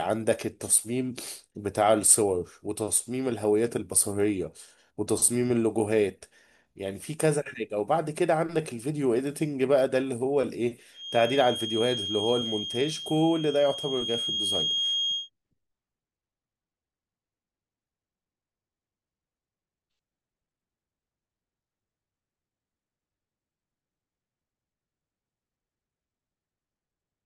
عندك التصميم بتاع الصور وتصميم الهويات البصرية وتصميم اللوجوهات يعني في كذا حاجة وبعد كده عندك الفيديو اديتنج بقى ده اللي هو الايه تعديل على الفيديوهات اللي هو المونتاج كل ده يعتبر جرافيك ديزاين